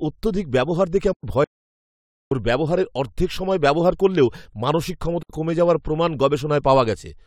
অত্যধিক ব্যবহার দেখে ভয় তোর ব্যবহারের অর্ধেক সময় ব্যবহার করলেও মানসিক ক্ষমতা কমে যাওয়ার প্রমাণ গবেষণায় পাওয়া গেছে।